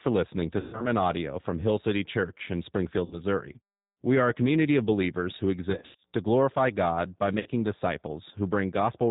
for listening to sermon audio from Hill City Church in Springfield, Missouri. We are a community of believers who exist to glorify God by making disciples who bring gospel